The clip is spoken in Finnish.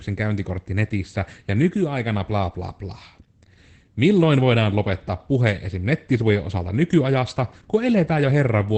käyntikortti netissä, ja nykyaikana bla bla bla. Milloin voidaan lopettaa puhe esim. nettisivujen osalta nykyajasta, kun eletään jo herran